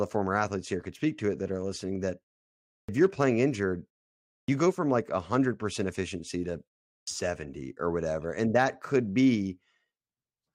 the former athletes here could speak to it that are listening that if you're playing injured, you go from like 100% efficiency to 70 or whatever and that could be